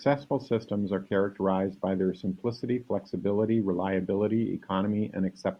Successful systems are characterized by their simplicity, flexibility, reliability, economy, and